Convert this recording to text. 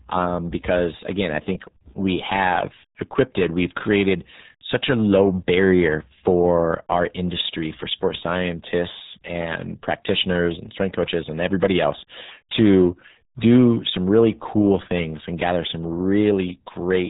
um, because, again, I think we have equipped it, we've created such a low barrier for our industry, for sports scientists and practitioners and strength coaches and everybody else to do some really cool things and gather some really great